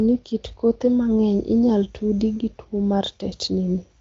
ni kit kothe mang'eny inyal tudi gi tuo mar tetni ni.